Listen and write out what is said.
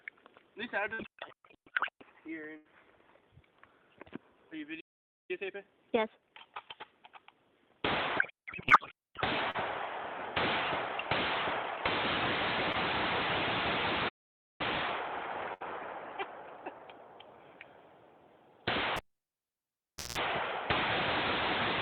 Lisa, I've done... you Are you videotaping? Yes.